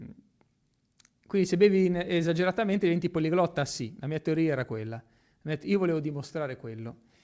quindi se bevi esageratamente diventi poliglotta? Sì, la mia teoria era quella. Io volevo dimostrare quello.